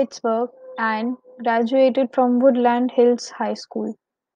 Pittsburgh and graduated from Woodland Hills High School.